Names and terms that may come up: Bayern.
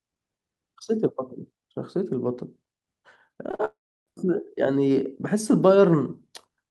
شخصية البطل شخصية البطل آه، يعني بحس البايرن